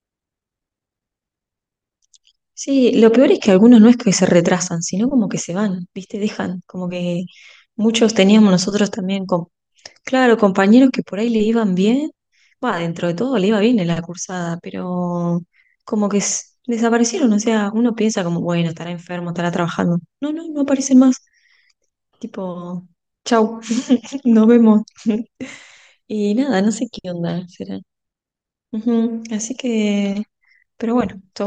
Sí, lo peor es que algunos no es que se retrasan, sino como que se van, ¿viste? Dejan, como que muchos teníamos nosotros también, con, claro, compañeros que por ahí le iban bien, va, dentro de todo le iba bien en la cursada, pero como que s- desaparecieron, o sea, uno piensa como, bueno, estará enfermo, estará trabajando. No, no, no aparecen más. Tipo, chau, nos vemos. Y nada, no sé qué onda será. Ujú, Así que, pero bueno, somos